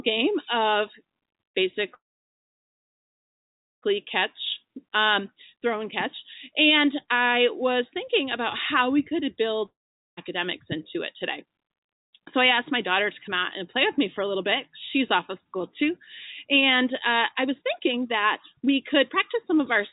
game of basically catch, um, throw and catch. And I was thinking about how we could build academics into it today. So I asked my daughter to come out and play with me for a little bit. She's off of school too. And uh, I was thinking that we could practice some of our